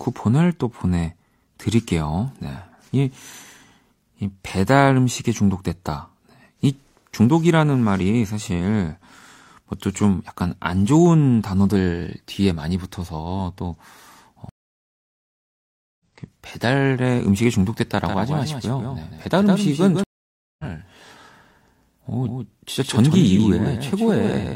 쿠폰을 또 보내드릴게요. 네. 이, 이 배달 음식에 중독됐다. 이 중독이라는 말이 사실 뭐 또 좀 약간 안 좋은 단어들 뒤에 많이 붙어서 또안 어, 배달의 음식에 중독됐다라고 하지 마시고요. 네. 배달 음식은 어, 진짜 전기 이후에 최고의